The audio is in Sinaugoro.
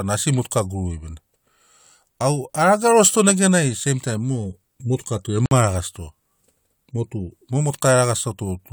korana asi motuka gururi bene au a ragarosito motu mo- motuka e ragasito tu